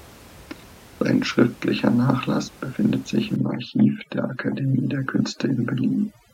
Sein schriftlicher Nachlass befindet sich im Archiv der Akademie der Künste in Berlin.